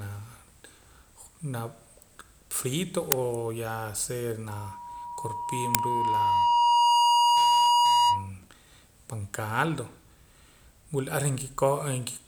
na nafrito o ya sea nakorpiim ruu' la je'laa en pan caldo wila ar nkikoj